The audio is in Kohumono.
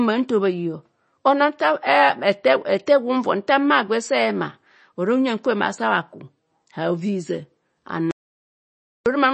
ma ntobhai o. Onang ete gwe unvon nta ma agwe esee emar ora huya kwen asa bhaku a bha viiza, anum Orom a